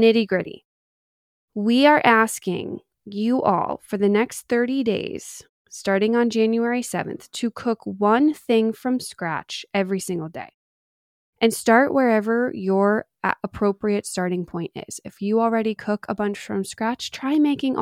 nitty gritty. We are asking you all for the next 30 days, starting on January 7th, to cook one thing from scratch every single day and start wherever your appropriate starting point is. If you already cook a bunch from scratch, try making